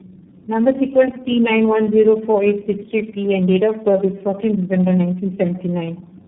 number sequence T nine one zero four eight six three P and date of birth is fourteen December nineteen seventy nine